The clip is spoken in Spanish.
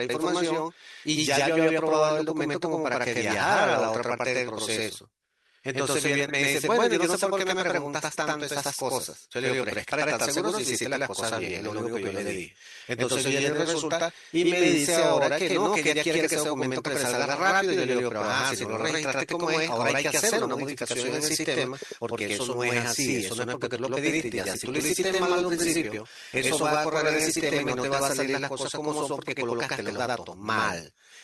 la información y ya yo había aprobado el documento como para que viajara a la otra parte del proceso. Entonces viene y me dice, bueno, yo no sé por qué me preguntas tanto esas cosas. Yo le digo, pero es que para estar seguro si hiciste las cosas bien, es lo único que yo le dije. Entonces viene y resulta y me dice ahora que no, que ella quiere que ese documento que le salga rápido. Yo le digo, pero ajá, si no lo registraste como es, ahora hay que hacer una modificación en el sistema porque eso no es así, eso no es porque tú lo pediste y ya. Si tú lo hiciste mal en un principio, eso va a correr en el sistema y no te va a salir las cosas como son porque colocaste los datos mal.